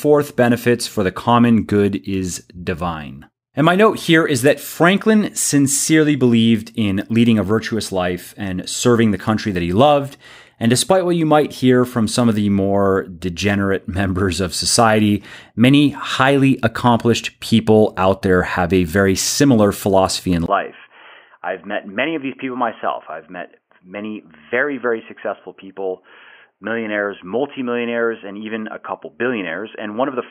forth benefits for the common good is divine. And my note here is that Franklin sincerely believed in leading a virtuous life and serving the country that he loved, and despite what you might hear from some of the more degenerate members of society, many highly accomplished people out there have a very similar philosophy in life. I've met many of these people myself. I've met many very, very successful people, millionaires, multimillionaires, and even a couple billionaires. And one of the